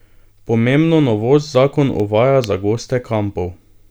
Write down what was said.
Pomembno novost zakon uvaja za goste kampov.